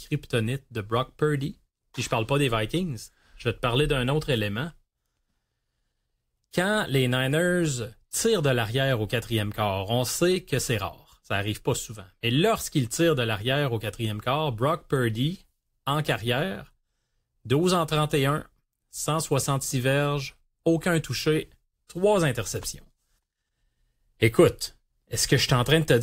kryptonite de Brock Purdy? Puis je parle pas des Vikings, je vais te parler d'un autre élément. Quand les Niners tirent de l'arrière au quatrième quart, on sait que c'est rare, ça n'arrive pas souvent. Mais lorsqu'ils tirent de l'arrière au quatrième quart, Brock Purdy, en carrière, 12 en 31, 166 verges, aucun touché, trois interceptions. Écoute, est-ce que je suis en train de te